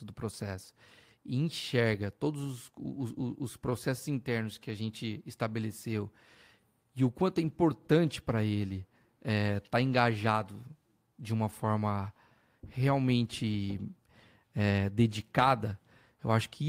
do processo e enxerga todos os, os, os processos internos que a gente estabeleceu e o quanto é importante para ele estar é, tá engajado de uma forma realmente é, dedicada, eu acho que